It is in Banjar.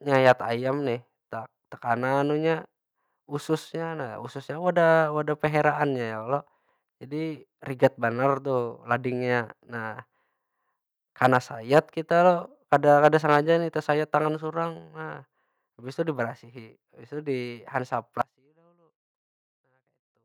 nyayat ayam nih, takana ususnya. Nah ususnya kan wadah- wadah paheraannya ya kalo? Jadi rigat banar tu ladingnya. Nah, kana sayat kita lo, kada- kada sengaja nih tesayat tangan surang. Habis tu dibarasihi, habis tu dihandsaplasi